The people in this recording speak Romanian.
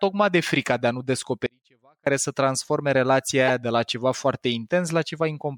tocmai de frica de a nu descoperi care să transforme relația aia de la ceva foarte intens la ceva